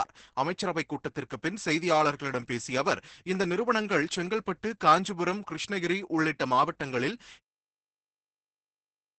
அமைச்சரவைக் கூட்டத்திற்கு பின் செய்தியாளர்களிடம் பேசிய அவர் இந்த நிறுவனங்கள் செங்கல்பட்டு காஞ்சிபுரம் கிருஷ்ணகிரி உள்ளிட்ட மாவட்டங்களில் ஏழாயிரத்து நூற்று எட்டு கோடி